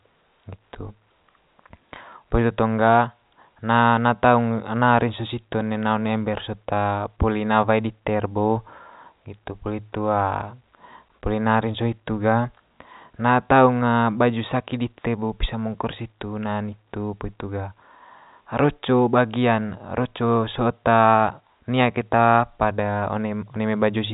nggitu. Poli itu tong ga na na taung na rinso situ one'n na one ember sot poli na wae dite'r bo nggitu. Poli itu poli na rinso hitu ga na taung baju saki dite bo pisa mongko'r situ na nitu, poli itu ga roco bagian roco sot nia keta apa'd de one one mai baju